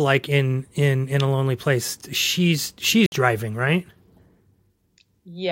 like in in in a lonely place. She's she's driving, right? yeah